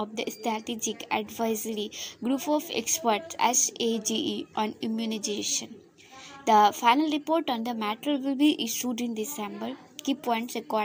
of the Strategic Advisory Group of Experts SAGE on immunization. The final report on the matter will be issued in December. Key points according